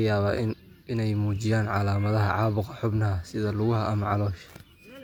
yaabaa inay muujiyaan calaamadaha caabuqa xubnaha sida lugaha ama caloosha.